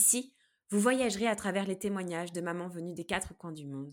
Ici, vous voyagerez à travers les témoignages de mamans venues des quatre coins du monde